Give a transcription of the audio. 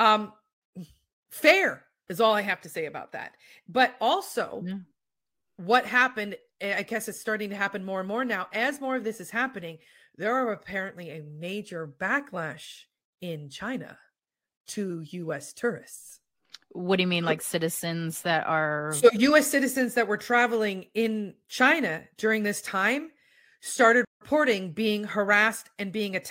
Um, fair is all I have to say about that. But also, yeah. what happened? Eh, I guess it's starting to happen more and more now. As more of this is happening, there are apparently a major backlash in China to U.S. tourists. What do you mean, like citizens that are so U.S. citizens that were traveling in China during this time started reporting being harassed and being